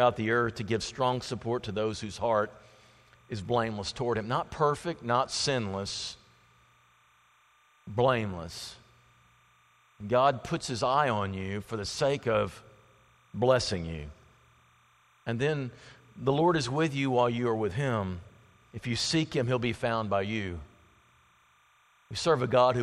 the earth to give strong support to those whose heart is blameless toward Him. Not perfect, not sinless, blameless. And God puts his eye on you for the sake of blessing you. And then the Lord is with you while you are with him. If you seek him, he'll be found by you. We serve a God who